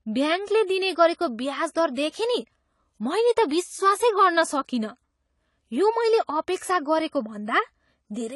ब्याङ्कले दिने गरेको ब्याज दर देखेँ नि मैले त विश्वासै गर्न सकिनँ! यो मैले अपेक्षा गरेको भन्दा धेरै